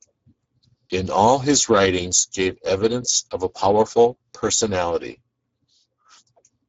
In all his writings gave evidence of a powerful personality.